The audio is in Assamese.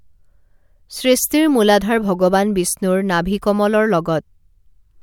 সৃষ্টিৰ মূলাধাৰ ভগৱান বিষ্ণুৰ নাভিকমলৰ লগত